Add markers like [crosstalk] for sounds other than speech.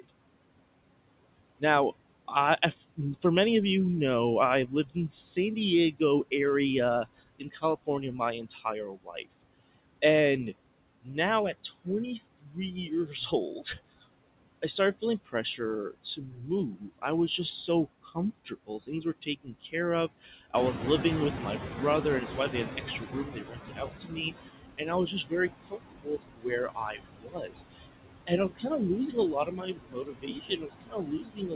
Now, I, for many of you know, I've lived in San Diego area in California my entire life. And now at 23 years [laughs] old, I started feeling pressure to move. I was just so comfortable. Things were taken care of. I was living with my brother and his wife. They had an extra room they rented out to me. And I was just very comfortable with where I was and I was kind of losing a lot of my motivation. I was kind of losing a lot